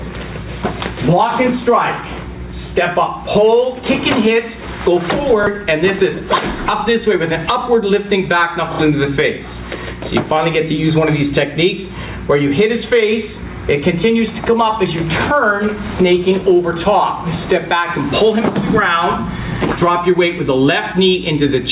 block and strike. Step up, pull, kick and hit, go forward, and this is up this way with an upward lifting back knuckle into the face. You finally get to use one of these techniques where you hit his face, it continues to come up as you turn, snaking over top. Step back and pull him to the ground. Drop your weight with the left knee into the